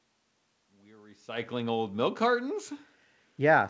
we're recycling old milk cartons. Yeah.